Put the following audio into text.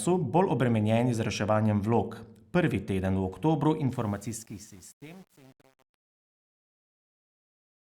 bolj obremenjeni z reševanjem vlog, prvi teden v oktobru informacijski sistem centrov za socialno delo tudi ni deloval.